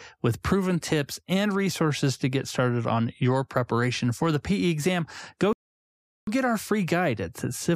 with proven tips and resources to get started on your preparation for the PE exam, go get our free guide. at